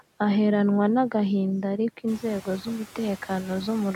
aheranwa n'agahinda ariko inzego z'umutekano zo mu